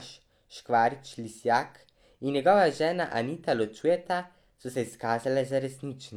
Škvarč Lisjak in njegova žena Anita ločujeta, so se izkazale za resnične.